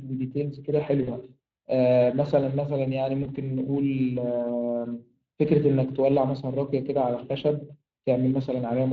وديتيلز كده حلوه آه مثلا مثلا يعني ممكن نقول آه فكره انك تولع مثلا راكيه كده على الخشب تعمل مثلا عليها